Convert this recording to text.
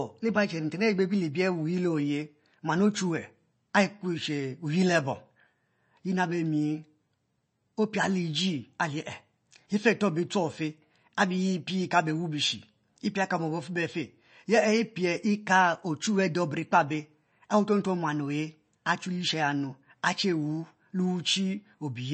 liba ayi che nten ebebiehli biel wuyilo oyi muan ochuwue e ekuki chu wayilo bom yi nabo mi opie lijie ayee ife eto bitchog fe ahi ye pie eka bewu bishi epie eka bom beffe befe ye epie ika ochuwue ade oburukpabe awu otuome tuo muan ohe achuhsue aya nu ache wu le bichi ibiye